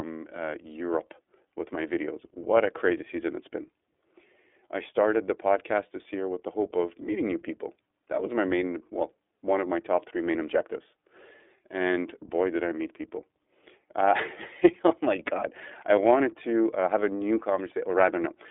from uh, Europe with my videos. What a crazy season it's been. I started the podcast this year with the hope of meeting new people. That was my main, well, one of my top three main objectives. And boy, did I meet people. Uh, oh my God. I wanted to uh, have a new conversation, or rather, no,